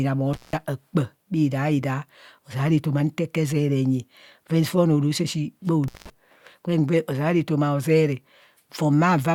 hayeng